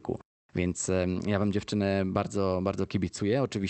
Więc e, ja Wam dziewczyny bardzo, bardzo kibicuję.